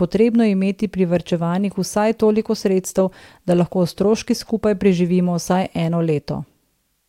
potrebno imeti privarčevanih vsaj toliko sredstev, da lahko s stroški skupaj preživimo vsaj eno leto.